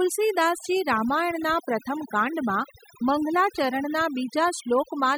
તુલસીદાસજી રામાયણના પ્રથમ કાંડમાં, મંગલા ચરણના બીજા શ્લોક માં